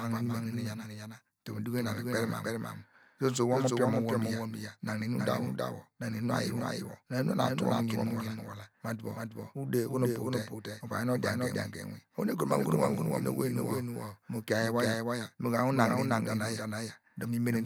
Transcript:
nu muva magne inum yor mu yana, dor mi duko ina mi ikperi wor mam mu soso wor omo pin- omo nu uwol muya nagne enu da wor nagne enu ayiwor, nagne enu da wor nagne enu ayiwor, nagne enu onatu wor nu uyen mu wola ma tuo ude oho nu ubaw te mu yan odianke mu inwin, oho mu guna, mam mu oho nu wor uyin owey nu mu kiayi iwaya, unagne enu da nu aya dor mi